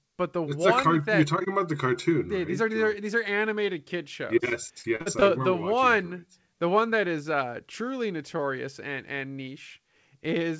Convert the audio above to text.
but the it's one car- that, you're talking about the cartoon, yeah, right? these are these are these are animated kid shows. Yes, yes. But the the one the one that is uh, truly notorious and and niche is